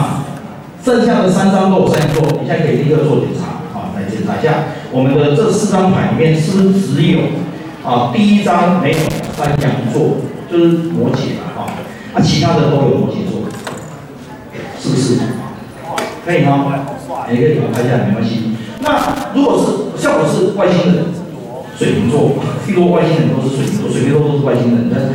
嘛。剩下的三张都有山羊座，你现在可以立刻做检查啊，来检查一下我们的这四张牌里面是不是只有啊第一张没有山羊座，就是摩羯嘛啊，那其他的都有摩羯座，是不是？可以吗？以个它拍下来没关系。那如果是像我是外星人，水瓶座，一多外星人都是水瓶座，水瓶座都是外星人，但是